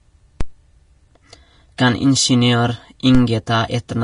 - Kan ingeniør Inge ta